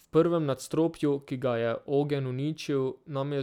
V prvem nadstropju, ki ga je ogenj uničil, nam je